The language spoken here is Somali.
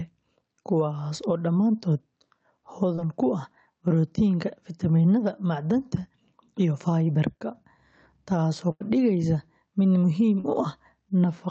kuwaas oo dhammaantood hodan ku ah borotiinka, fiitamiinada, macdanta iyo fiber-ka, taasoo ka dhigaysa mid muhiim u ah